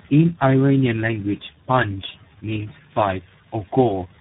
In Iranian languages "panj" means "five" and "gor"